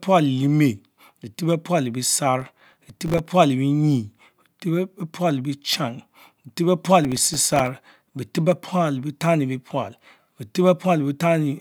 bepual le ime, betep bepual le bepual, betep le besam le benzie bepnal betep bepual, beahan betep bepual le, betep bepnal le bresie sam, betep bepnal le betanibepul, setep bepnal